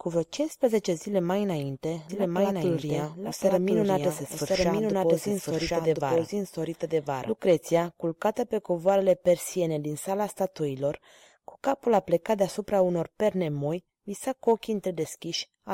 cu vreo 15 zile mai înainte, la Palatul Ria, o seră minunată se sfârșea după o zi însorită de vară. Lucreția, culcată pe covoarele persiene din sala statuilor, cu capul aplecat deasupra unor perne moi, visa cu ochii întredeschiși,